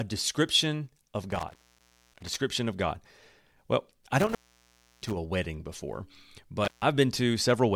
A Description of Description of God. Well, I a wedding before, but I've been to several